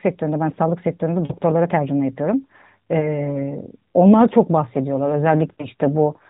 sektöründe, ben sağlık sektöründe doktorlara tercüme yapıyorum. E, onlar çok bahsediyorlar. Özellikle işte bu